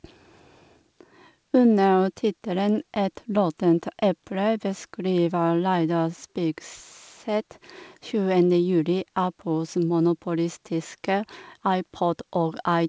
Under tittelen «Et råttent eple» beskriver Reidar Spigseth 7. juli Apples monopolistiske iPod- og